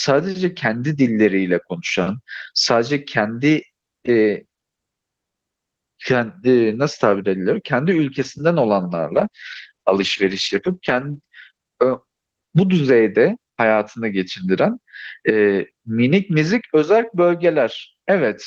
sadece kendi dilleriyle konuşan, sadece kendi e, kendi nasıl tabir edilir? Kendi ülkesinden olanlarla alışveriş yapıp kendi bu düzeyde hayatını geçindiren e, minik mizik özerk bölgeler. Evet.